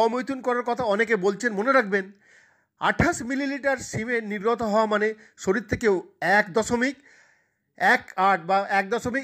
সহমৈথুন করার কথা অনেকে বলছেন মনে রাখবেন আঠাশ মিলিলিটার সিমে নির্গত হওয়া মানে শরীর থেকেও এক দশমিক এক আট বা এক দশমিক